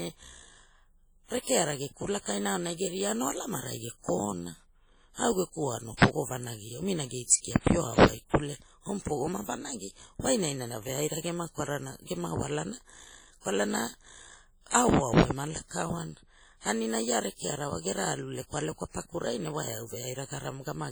ne rekeara ge kulakaina aonai geria ano alania rai ge ko ona, au geku aro pogo vanagia omina gait kia pio ao waikule o pgoma vanagi wa inaina veaira geria kwarana geria walana kwalana avo avo ena laka oana, anina ia rekeara wa gera alu lekwa lekwa pakurai ne wa eau veaira